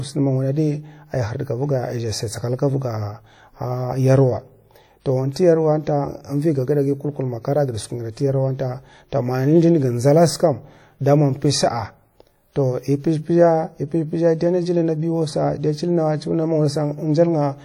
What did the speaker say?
t'mongwana di, ai hrdka vga ai zasa tsakalka vga yarwa ton nt'yarwa nta nviga gada gi kulkul makar a gida skwi t'yarwa nta toh ma zlin g ndzla skam daman mpzè sa'a toh, è pzè pzè è dè gili na biu sa è dè chivid na mongwana sa npzè nga